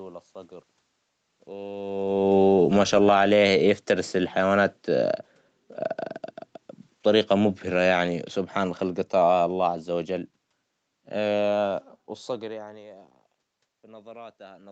الصقر, و ما شالله عليه يفترس الحيوانت بطريقة مبهرة يعني, سبحان خلقة الله عز وجل, والصقر يعني في نظراته, نظرات